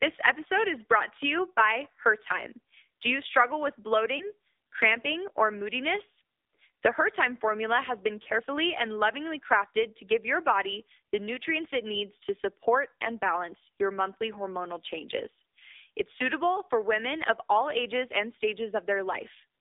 This episode is brought to you by Her Time. Do you struggle with bloating, cramping, or moodiness? The Her Time formula has been carefully and lovingly crafted to give your body the nutrients it needs to support and balance your monthly hormonal changes. It's suitable for women of all ages and stages of their life.